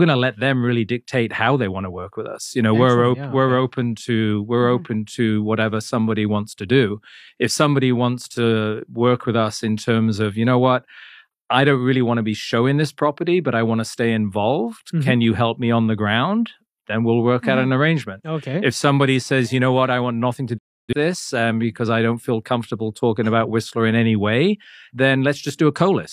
going to let them really dictate how they want to work with us. You know, Excellent. we're op- yeah, we're yeah. open to we're mm-hmm. open to whatever somebody wants to do. If somebody wants to work with us in terms of, you know what, I don't really want to be showing this property, but I want to stay involved. Mm-hmm. Can you help me on the ground? then we'll work mm-hmm. out an mm-hmm. arrangement. Okay. If somebody says, you know what, I want nothing to this um, because I don't feel comfortable talking about Whistler in any way, then let's just do a co list.